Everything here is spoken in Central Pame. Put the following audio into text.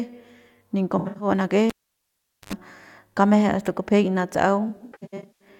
nin kua manaju nakeje kameje asta kupejeiñ natsa'aung kupeje